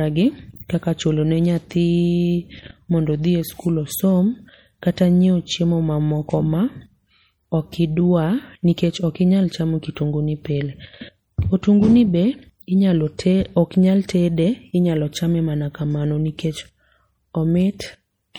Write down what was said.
kaka chulnoe nyathi mond odhi e skul osom, kata nyiewo ochimo mamoko ma okidwar. Nikech ok inyal chamo kitunguni pile. Otunguni be inyalo oknyal tede, inyalo chame mana kamano nikech omit